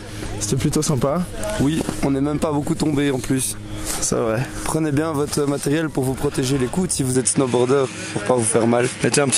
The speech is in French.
C'était plutôt sympa. Oui, on n'est même pas beaucoup tombé en plus. C'est vrai. Prenez bien votre matériel pour vous protéger les coudes si vous êtes snowboarder, pour pas vous faire mal. Mettez un petit